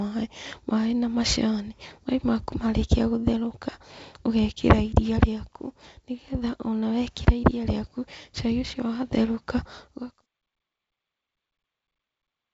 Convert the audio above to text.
maĩ, maĩ na macani. Maĩ maku marĩkia gũtherũka, ũgekĩra iria rĩaku nĩgetha ona wekĩra iria rĩaku cai ũcio watherũka ũgakorwo wĩna cama mũno, ona ũkĩhĩa